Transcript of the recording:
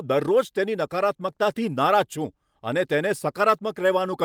દરરોજ તેની નકારાત્મકતાથી નારાજ છું અને તેને સકારાત્મક રહેવાનું